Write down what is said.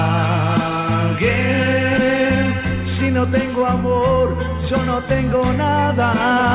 Alguien si no tengo amor, yo no tengo nada.